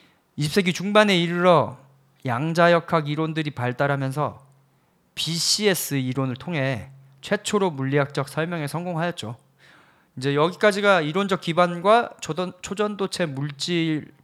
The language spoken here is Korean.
20세기 중반에 이르러 양자역학 이론들이 발달하면서 BCS 이론을 통해 최초로 물리학적 설명에 성공하였죠. 이제 여기까지가 이론적 기반과 초전, 초전도체 물질